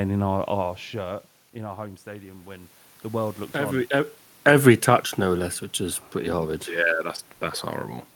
in our, our shirt in our home stadium when the world looks every, on. Every touch, no less, which is pretty horrid. Yeah, that's that's horrible.